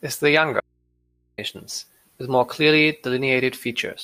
is the younger formations, with more clearly delineated features.